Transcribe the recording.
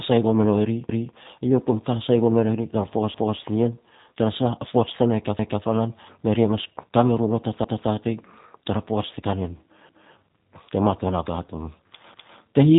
sai gon me nou e ri, eiau kum ka sai gon me nou e ri tara poaj ni ien, tara sah a poaj tanou e kap a lan ne ri mas ka me ru ngot hatatei tara poats te ka na ien te mat wa na katun. Te